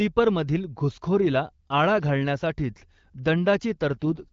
स्लीपर'मधील घुसखोरीला आळा घालण्यासाठीच दंडाची तरतूद